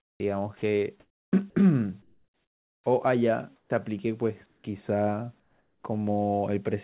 digamos que O allá se aplique, pues, quizá como el